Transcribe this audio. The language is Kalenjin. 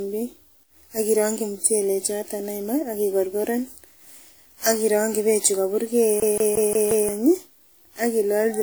chumbiik, ak ironkyi muchelek choton iih ak igorgoren ak ironkyi beek chugoburgee iih ak ilolchi